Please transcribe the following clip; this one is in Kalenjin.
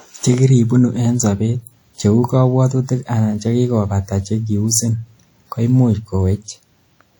chekiribunu en sobet, cheu kabwotutik anan chekikobata chekiusin, koimuch kowech